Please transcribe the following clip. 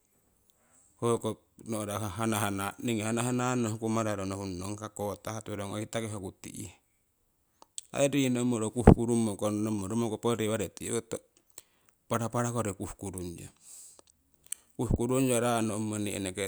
hoko no'ra hahanan ningii hahanno hokumararong nohurung nong hiya kotah turong oiitaki hukuti'he aii riino ummumo kuhhkurumumo konnomgmo konnommo romokopo rewammo tii owokoto paraparakori kuh kurung yong, kuh kuruingyo ranno umummo nii ehkong